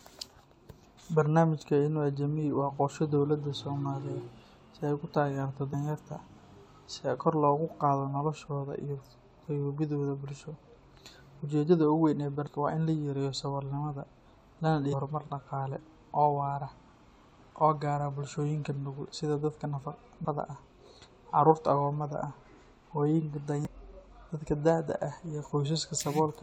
Barnamijka Inua Jamii waa qorshe dowladda Soomaaliya ay ku taageerto danyarta ah si kor loogu qaado noloshooda iyo fayoobidooda bulsho. Ujeeddada ugu weyn ee barnamijkan waa in la yareeyo saboolnimada, lana horumar dhaqaale oo waara oo gaadha bulshooyinka nugul sida dadka naafada ah, caruurta agoomada ah, hooyooyinka danyar dadka da’da ah, iyo qoysaska saboolka